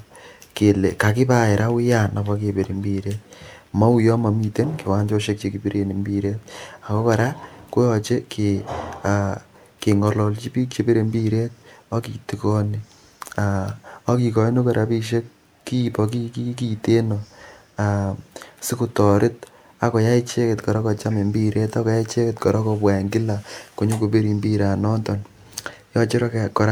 kele kakipa anyun ra uyan apokepir mpiret mauyon mamiten kiwanjoshek chekipiren mpiret ako kora koyoche keng'ololchi piik chepire mpiret akitikoni akikoini akot ropishek kipikiit kiiten no sikotoret akoyai icheket kora kocham mpiret akoyai icheket kopwa en kila nyokopir mpiranaton yochei kora